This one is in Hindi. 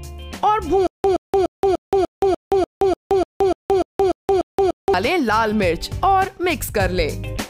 और भून डालें लाल मिर्च और मिक्स कर लें